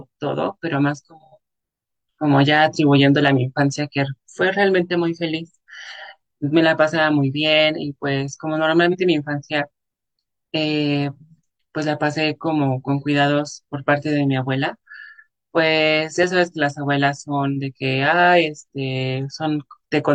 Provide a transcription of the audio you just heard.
todo, pero más como, como ya atribuyéndole a mi infancia, que fue realmente muy feliz. Me la pasaba muy bien y pues como normalmente mi infancia, eh, pues la pasé como con cuidados por parte de mi abuela. Pues ya sabes que las abuelas son de que, ay, este, son de